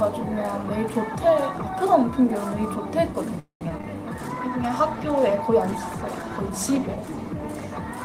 그냥 매일 조퇴 학 아프다는 핑계로 매일 조퇴했거든요 그냥 학교에 거의 안 있었어요 거의 집에